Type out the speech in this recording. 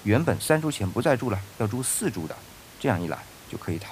原本三铢钱不再铸了，要铸四铢的。这样一来，就可以淘